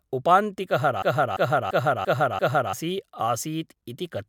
उपान्तिकः आसीत् इति